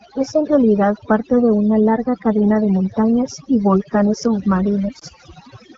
es en realidad parte de una larga cadena de montañas y volcanes submarinos.